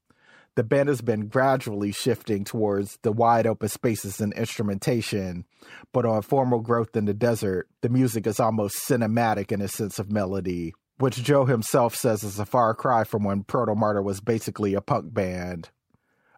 The band has been gradually shifting towards the wide open spaces and instrumentation, but on formal growth in the desert, the music is almost cinematic in its sense of melody, which Joe himself says is a far cry from when Protomartyr was basically a punk band.